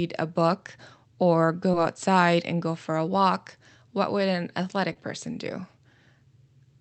a book or go outside and go for a walk, what would an athletic person do?